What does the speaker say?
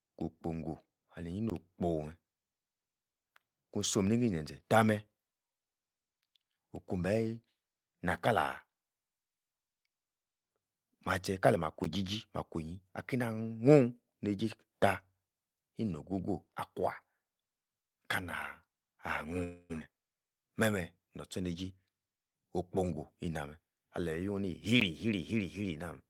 go okpongo aleni-yi no'h okpo-meh kun so'm ni-ingi zen-zen tah-meh okun-beh nah-kala mah-tche kali-makueiji-ji makwuiyi ah-keina nuhn neijei tah, inigo-go akwah kanah-ah-nuhn meh-meh nor-tchorneijei okpongo ina-meh aleyi-yun ni-e-hiri-hiri-hiri-hrir nah-meh